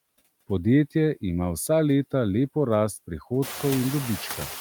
Podjetje ima vsa leta lepo rast prihodkov in dobička.